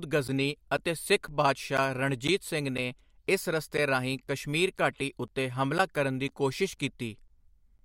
ਗ਼ਜ਼ਨੀ ਅਤੇ ਸਿੱਖ ਬਾਦਸ਼ਾਹ ਰਣਜੀਤ ਸਿੰਘ ਨੇ ਇਸ ਰਸਤੇ ਰਾਹੀਂ ਕਸ਼ਮੀਰ ਘਾਟੀ ਉੱਤੇ ਹਮਲਾ ਕਰਨ ਦੀ ਕੋਸ਼ਿਸ਼ ਕੀਤੀ।